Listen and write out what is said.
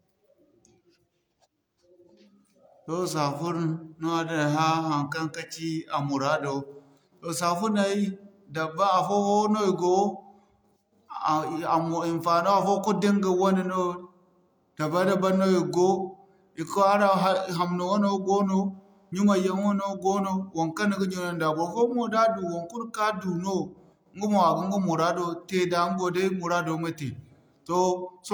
Sohõ safun no araŋ na ay hã haŋkaŋ ka ci a muraadey. Toh safunay dabam afo-fo no i go i hinfaano afo kulu da ɲga wane no dabam-dabam no i go, i kwaara hamni wano goono, ɲumay yaŋ wano goono, waŋkaŋ ni ga ɲunanda barfoyaŋ mo da a du wankul kaŋ a du no ɲga mo a ga ɲga muraado tey da ɲga wo day muraado ma te. Toh